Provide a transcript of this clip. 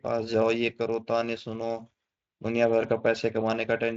पास जाओ ये करो ताने सुनो दुनिया भर का पैसे कमाने का